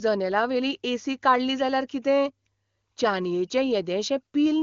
जनेलावेली AC काडली जाल्यार कितें? चानयेचें येदेशें पील